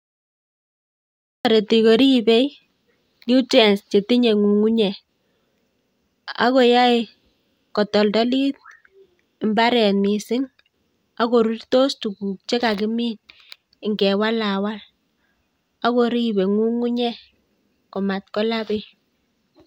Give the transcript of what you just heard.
Toretii koribee nutrients chetinye ngungunyek ak koyoe kotoltoliit imbaaret missing ak korurtos tuguuk che kakimin ingewalalwal. Ak koriibe ngungunyek komatkola beek